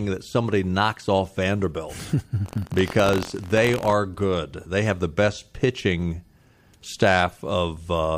that somebody knocks off Vanderbilt because they are good. They have the best pitching staff of uh,